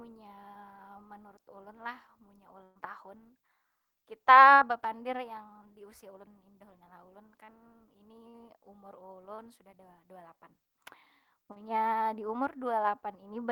munnya menurut ulun lah, munnya ulang tahun. Kita bapandir yang di usia ulun, ini dahulunya lah. Ulun kan ini umur ulun sudah dua dua lapan. Munnya umur di dua lapan ini